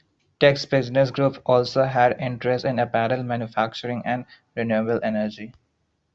Tex's business group also has interests in apparel manufacturing and renewable energy.